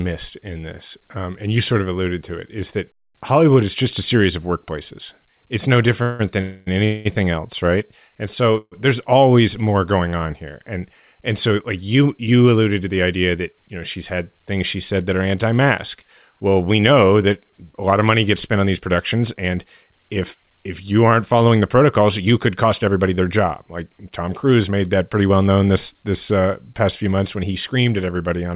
missed in this, um, and you sort of alluded to it, is that Hollywood is just a series of workplaces. It's no different than anything else, right? And so there's always more going on here, and and so like you you alluded to the idea that you know she's had things she said that are anti-mask. Well, we know that a lot of money gets spent on these productions, and if if you aren't following the protocols, you could cost everybody their job. Like Tom Cruise made that pretty well known this this uh, past few months when he screamed at everybody on